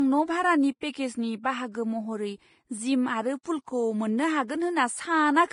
न' भारानि पेकेजनि बाहागो महरै जिम आरो पुलखौ मोन्नो हागोन होन्ना सानाखैमोन!